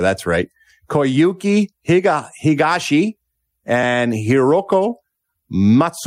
that's right. Koyuki Higa- Higashi and Hiroko Matsuhara